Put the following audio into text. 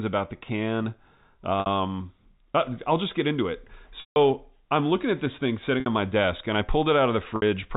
about the can. Um, uh, I'll just get into it. So I'm looking at this thing sitting on my desk, and I pulled it out of the fridge